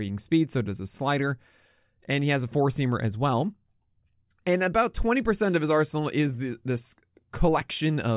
speed, so does his slider, and he has a four seamer as well. And about 20% of his arsenal is the, this collection of